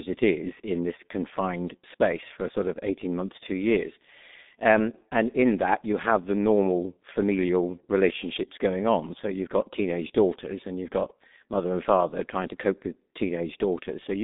as it is, in this confined space for sort of eighteen months, two years, um, and in that you have the normal familial relationships going on. So you've got teenage daughters, and you've got mother and father trying to cope with teenage daughters. So you